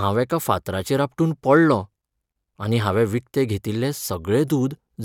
हांव एका फातराचेर आपटून पडलों आनी हांवें विकतें घेतिल्लें सगळें दूद